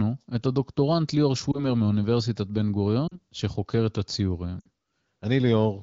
את הדוקטורנט ליאור שווימר מאוניברסיטת בן גוריון, שחוקר את הציורים. אני ליאור